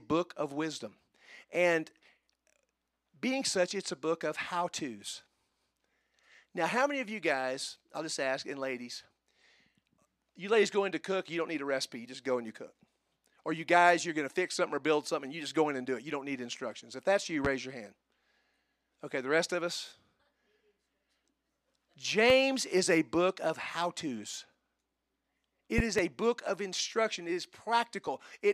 book of wisdom, and being such, it's a book of how to's. Now, how many of you guys, I'll just ask, and ladies, you ladies go in to cook, you don't need a recipe, you just go and you cook. Or you guys, you're going to fix something or build something, you just go in and do it. You don't need instructions. If that's you, raise your hand. Okay, the rest of us? James is a book of how to's. It is a book of instruction. It is practical. It,